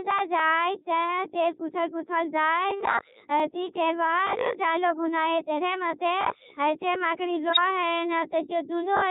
जाए तेर पुछल पुछल जाएन ती तेर बार जालो बुनाये। माकडिन